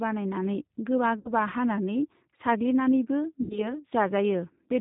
बानायनानै गोबा गोबा हानानै साग्लिनानैबो जाजायो